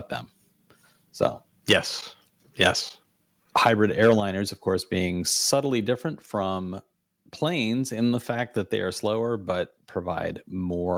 them. So, yes. Yes. Hybrid airliners, of course, being subtly different from planes in the fact that they are slower but provide more